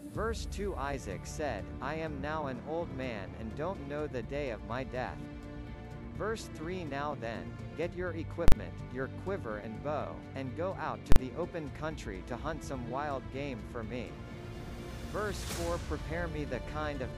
2 Isaac said, I am now an old man and don't know the day of my death. Verse 3 Now then, get your equipment, your quiver and bow, and go out to the open country to hunt some wild game for me. Verse 4 Prepare me the kind of